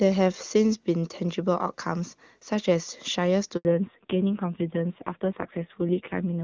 there have since been tangible outcomes such as shyer students gaining confidence after successfully climbing the